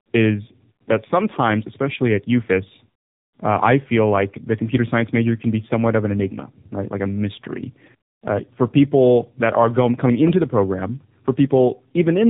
is that sometimes, especially at UAFS, uh, I feel like the computer science major can be somewhat of an enigma, right? Like a mystery uh, for people that are going coming into the program, for people even in